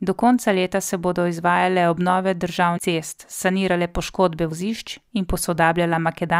Do konca leta se bodo izvajale obnove državnih cest, sanirale poškodbe vozišč in posodabljala